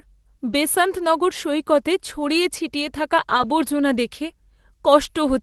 Besant Nagar সৈকতে ছড়িয়ে ছিটিয়ে থাকা আবর্জনা দেখে কষ্ট